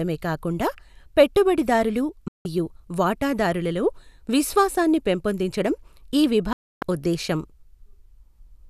కాకుండా పెట్టుబడిదారులు మరియు వాటాదారులలో విశ్వాసాన్ని పెంపొందించడం ఈ విభాగం ఉద్దేశం.